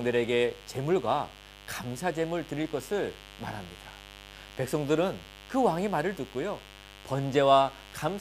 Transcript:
백성들에게 제물과 감사 제물 드릴 것을 말합니다. 백성들은 그 왕의 말을 듣고요. 번제와 감사